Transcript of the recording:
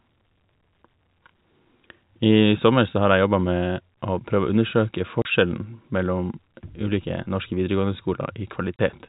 I sommer så har jeg jobba med å prøve å undersøke forskjellen mellom ulike norske videregående skoler i kvalitet.